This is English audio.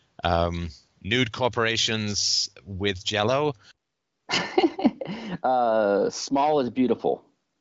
Um, nude corporations with Jello. uh, small is beautiful